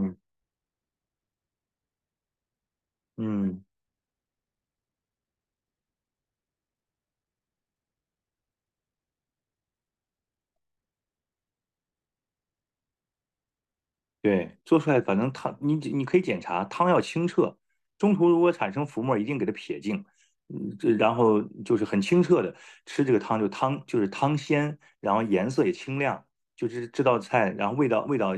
嗯。对，做出来反正汤你你可以检查汤要清澈，中途如果产生浮沫一定给它撇净。嗯，这然后就是很清澈的吃这个汤，就汤就是汤鲜，然后颜色也清亮，就是这道菜，然后味道味道